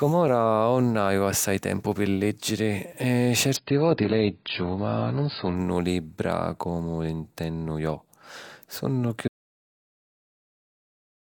com'ora nun haju assai tempu pi lèggiri. Certi voti leggiu, ma nun sunnu libbra comu l'intennu jo: sunnu chiù